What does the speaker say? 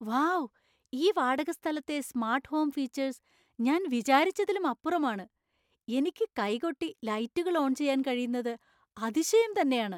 Wow ഈ വാടകസ്ഥലത്തെ smart home features ഞാൻ വിചാരിച്ചതിലും അപ്പുറമാണ്. എനിക്ക് കൈകൊട്ടി ലൈറ്റുകൾ ഓൺ ചെയ്യാൻ കഴിയുന്നത് അതിശയം തന്നെയാണ് !